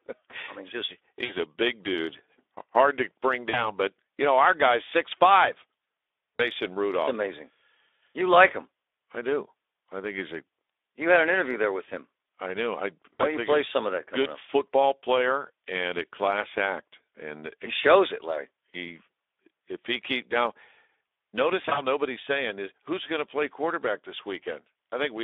I mean, just he's a big dude, hard to bring But you know, our guy's six five, Mason Rudolph. It's amazing. You like him? I do. I think he's a. You had an interview there with him. I do. I I think you play some of that. Good up? football player and a class act, and he shows it, Larry. He, if he keep now, notice how nobody's saying is who's going to play quarterback this weekend. I think we